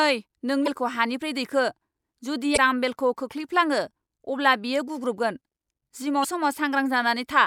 ओइ, नोंनि म'बाइलखौ हानिफ्राय दैखो, जुदि डामबेलखौ खोलैफ्लाङो अब्ला बेयो गुग्रुबगोन, जिमाव समाव सांग्रां जानानै था।